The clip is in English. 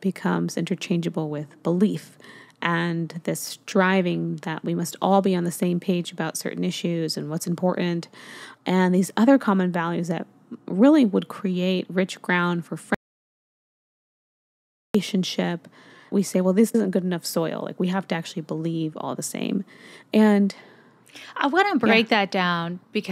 becomes interchangeable with belief and this striving that we must all be on the same page about certain issues and what's important, and these other common values that really would create rich ground for relationship. We say, well, this isn't good enough soil. Like, we have to actually believe all the same. And I want to break yeah. that down because